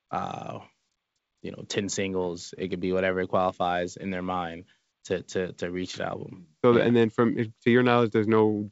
uh, you know, ten singles. It could be whatever it qualifies in their mind to to to reach the album. So yeah. and then from to your knowledge, there's no